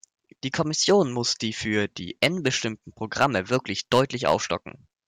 Die Kommission muss die für die Nbestimmten Programme wirklich deutlich aufstocken.